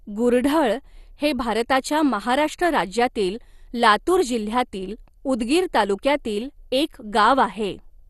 गुरढळ हे भारताच्या महाराष्ट्र राज्यातील लातूर जिल्ह्यातील उदगीर तालुक्यातील एक गाव आहे.